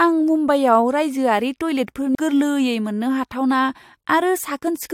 आं मुम्बाइआव रायजोआरि टयलेटफोरनि गोरलैयै मोननो हाथावना आरो साखोन